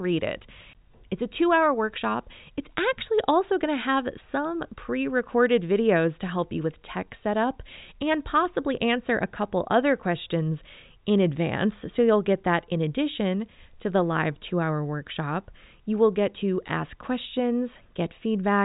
Read It. It's a two hour workshop. It's actually also going to have some pre recorded videos to help you with tech setup and possibly answer a couple other questions in advance. So you'll get that in addition to the live two hour workshop. You will get to ask questions, get feedback,